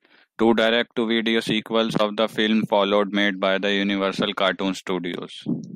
Two direct-to-video sequels of the film followed, made by the Universal Cartoon Studios.